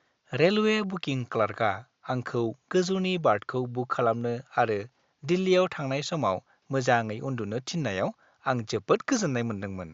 Railway booking क्लार्कआ आंखौ गोजौनि बार्थखौ बुक खालामनो आरो दिल्लीयाव थांनाय समाव मोजाङै उन्दुनो थिन्नायाव आं जोबोद गोजोन्नाय मोनदोंमोन।